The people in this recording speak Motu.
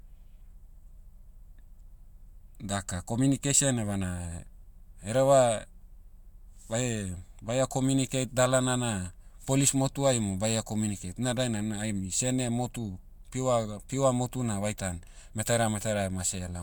daka communication evana, hereva, bae- baia communicate dalana na, polis motuai mo baia communicate na dainai na aimi- sene motu, pure ga- pure motu na vaitan, metaira metaira emase elaom